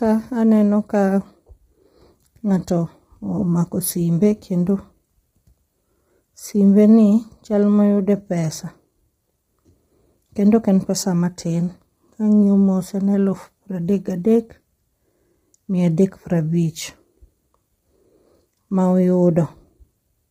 ka, aneno ka ng'ato omako simbe kendo simbe ni chal ma oyude pesa, kendo ok en pesa matin. Kang'iyo mos en elufu piero adek gi adek, mia adek piero abich ma oyudo.